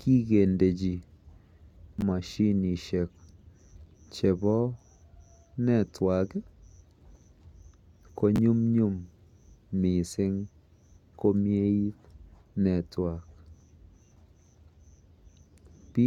kikendechi mashinishiek chebo network konyumnyum mising komiet network.